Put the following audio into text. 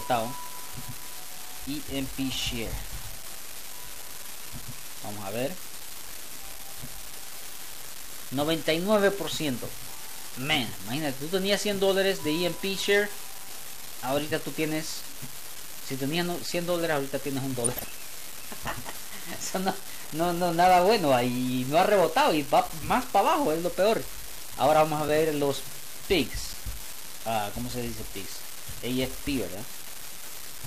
botado. EMP Share. Vamos a ver. 99%. Man, imagínate, tú tenías 100 dólares de EMP Share. Ahorita tú tienes. Si tenías 100 dólares, ahorita tienes un dólar. Eso no, no, no, nada bueno. ahí no ha rebotado. Y va más para abajo, es lo peor. Ahora vamos a ver los pigs. Ah, ¿Cómo se dice pigs? AFP, ¿verdad?